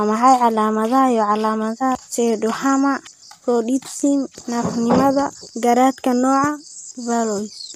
maxay calaamadaha iyo calamadaha lab ee pseudohermaphroditism naafanimada garaadka, nooca Verloes?